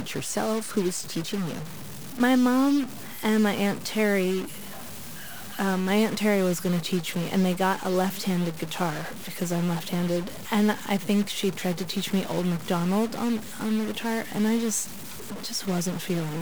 teach yourself? Who was teaching you? My mom and my aunt Terry. Um, my aunt Terry was going to teach me, and they got a left-handed guitar because I'm left-handed. And I think she tried to teach me Old MacDonald on on the guitar, and I just just wasn't feeling